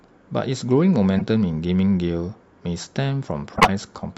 but its growing momentum in gaming gear may stem from price